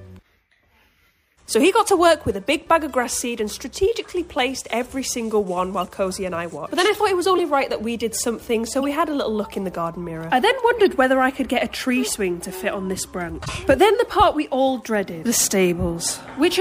So he got to work with a big bag of grass seed and strategically placed every single one while Cozy and I watched. But then I thought it was only right that we did something, so we had a little look in the garden mirror. I then wondered whether I could get a tree swing to fit on this branch. But then the part we all dreaded, the stables, which